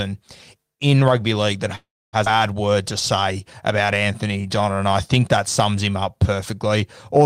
in rugby league that has bad word to say about Anthony Don, and I think that sums him up perfectly. All